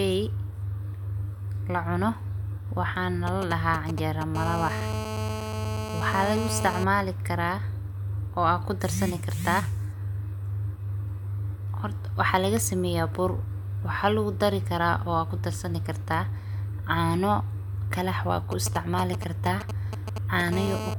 shey lacuna waxaana ladhahaa canjeero malawax, waxaa laguna isticmali karaa oo ad kudarsani kartaa, horta was lagasameyaa bur, waxaa laguna dari karma ama ad kudarsani kartaa caano keli waad kudarsani kartaa, caano iyo